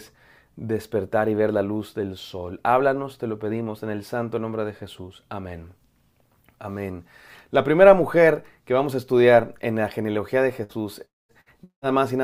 despertar y ver la luz del sol. Háblanos, te lo pedimos en el santo nombre de Jesús. Amén. Amén. La primera mujer que vamos a estudiar en la genealogía de Jesús nada más y